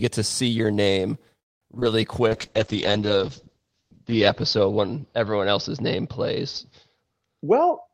get to see your name really quick at the end of the episode when everyone else's name plays? Well,